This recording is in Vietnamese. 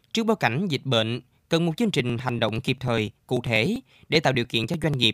trước bối cảnh dịch bệnh cần một chương trình hành động kịp thời, cụ thể để tạo điều kiện cho doanh nghiệp